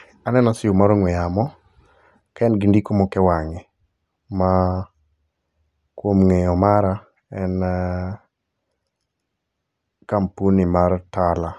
aneno sime mar ong'we yamo ka en gi ndiko moko e wang'e ma kwom ng'eyo mara en kampuni mar Tala